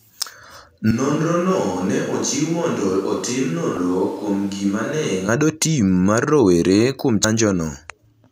Nonro no ne ochiw mondo otim nonro kuom gima ne ng’ado tim mar rowere kuom chanjono.